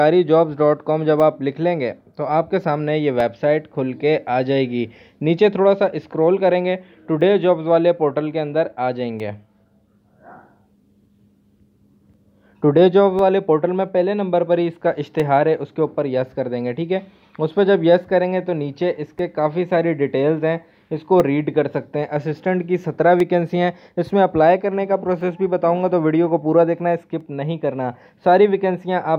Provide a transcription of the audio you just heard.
सरकारी jobs dot com जब आप लिख लेंगे तो आपके सामने ये वेबसाइट खुल के आ जाएगी नीचे थोड़ा सा इस्क्रोल करेंगे टुडे जॉब्स वाले पोर्टल के अंदर आ जाएंगे टुडे जॉब वाले पोर्टल में पहले नंबर पर ही इसका इश्तहार है उसके ऊपर यस कर देंगे ठीक है उस पर जब यस करेंगे तो नीचे इसके काफ़ी सारी डिटेल्स हैं इसको रीड कर सकते हैं असिस्टेंट की सत्रह वैकेंसी हैं इसमें अप्लाई करने का प्रोसेस भी बताऊंगा तो वीडियो को पूरा देखना है स्किप नहीं करना सारी वैकेंसियां आप